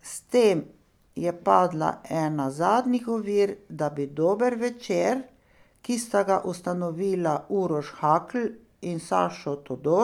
S tem je padla ena zadnjih ovir, da bi Dober Večer, ki sta ga ustanovila Uroš Hakl in Sašo